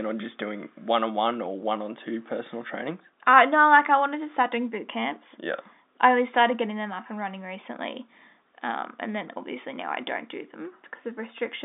on just doing one on one or one on two personal trainings? Uh, no, like I wanted to start doing boot camps. Yeah. I only started getting them up and running recently. Um, and then obviously now I don't do them because of restrictions,